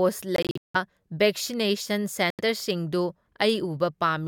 Dose ꯂꯩꯕ vaccination ꯁꯦꯟꯇꯔꯁꯤꯡꯗꯨ ꯑꯩ ꯎꯕ ꯄꯥꯝꯃꯤ꯫